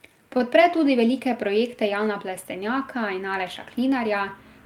Podpre tudi velike projekte Jana Plestenjaka in Aleša Klinarja,